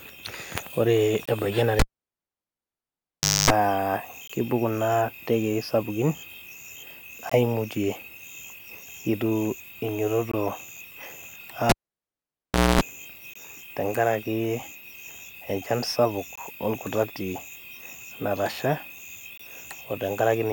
Ore ebaiki ena naa kepuo kuna tekei sapukin aimutie itu inyototo tenkaraki enchan sapuk orkutati natasha otenkaraki